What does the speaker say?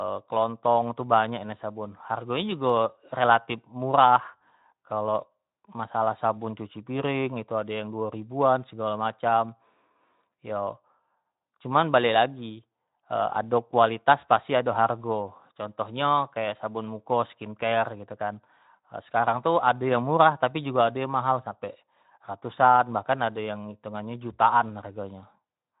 kelontong tu banyak nian sabun, hargo nyo jugo relatif murah, kalo masalah sabun nyuci piring itu ado yang duo ribuan, segalo macam, yo, cuman balek lagi ado kualitas pasti ado hargo contohnyo kayak sabun muko, skin care gitu kan, sekarang tu ado yang murah, tapi jugo ado yang mahal sampek ratusan bahkan ado yang itungan nyo jutaan hargo nyo.